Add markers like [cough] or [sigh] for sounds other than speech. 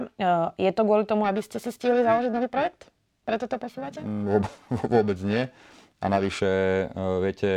E, je to kvôli tomu, aby ste si stihli založiť nový projekt? Preto to posúvate? Mm, [laughs] vôbec nie. A navyše, e, viete,